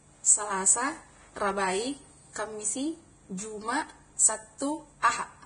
salasa, rabai, kammisi, juma, sattu, aha.